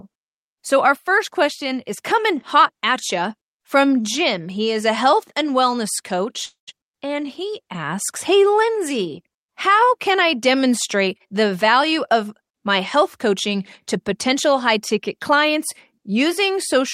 So our first question is coming hot at you from Jim. He is a health and wellness coach, and he asks Hey, Lindsey, how can I demonstrate the value of my health coaching to potential high ticket clients using social